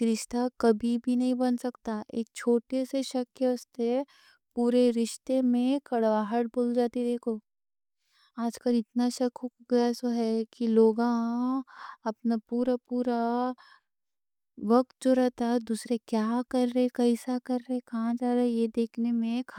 رشتہ کبھی بھی نہیں بن سکتا۔ ایک چھوٹے سے شک کے واسطے پورے رشتے میں کڑواہٹ بول جاتی۔ دیکھو، آج کل اتنا شک ہو گیا سو ہے کہ لوگاں اپنا پورا پورا وقت جو رہتا، دوسرے کیا کر رہے، کیسا کر رہے، یہ دیکھنے میں